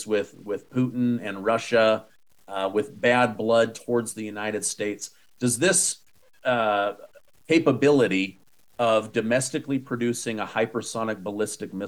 with with Putin and Russia, uh, with bad blood towards the United States. Does this uh, capability of domestically producing a hypersonic ballistic